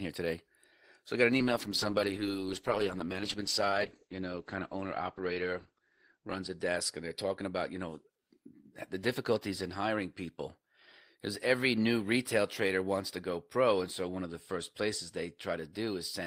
here today. So, I got an email from somebody who is probably on the management side, you know, kind of owner operator, runs a desk, and they're talking about, you know, the difficulties in hiring people. Because every new retail trader wants to go pro, and so one of the first places they try to do is